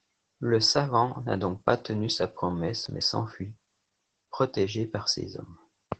Le savant n'a donc pas tenu sa promesse mais s'enfuit, protégé par ses hommes.